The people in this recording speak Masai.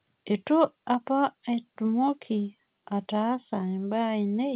itu apa atmoki ataas imbaa ainei